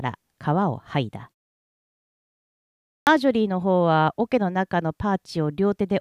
ら皮を剥いだマージョリーの方は桶の中のパーチを両手で